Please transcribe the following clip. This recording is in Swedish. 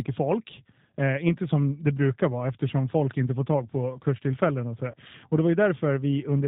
mycket folk. Eh, inte som det brukar vara eftersom folk inte får tag på kurstillfällen och sådär. Och det var ju därför vi under